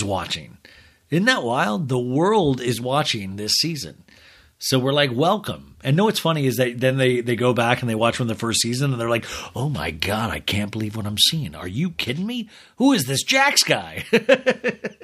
watching. Isn't that wild? The world is watching this season. So we're like, welcome. And no, what's funny is that then they, they go back and they watch from the first season and they're like, oh my God, I can't believe what I'm seeing. Are you kidding me? Who is this Jax guy?